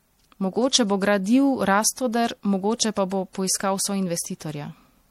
Mogoče bo gradil Rastoder, mogoče pa bo poiskal soinvestitorja.